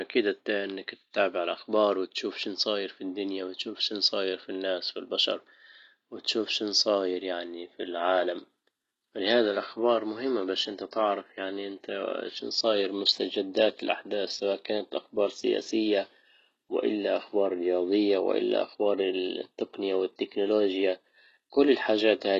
كدا انك تتابع الاخبار وتشوف شنو صاير في الدنيا وتشوف شنو صاير في الناس والبشر وتشوف شنو صاير يعني في العالم ولهذا الاخبار مهمة باش انت تعرف يعني انت شو صاير مستجدات الاحداث سواء كانت اخبار سياسية والا اخبار رياضية والا اخبار التقنية والتكنولوجيا كل الحاجات هذه